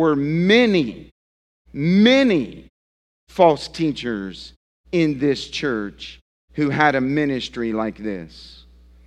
were many, many false teachers in this church who had a ministry like this.